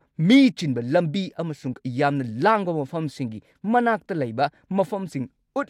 ꯃꯤ ꯆꯤꯟꯕ ꯂꯝꯕꯤ ꯑꯃꯁꯨꯡ ꯌꯥꯝꯅ ꯂꯥꯡꯕ ꯃꯐꯝꯁꯤꯡꯒꯤ ꯃꯅꯥꯛꯇ ꯂꯩꯕ ꯃꯐꯝꯁꯤꯡ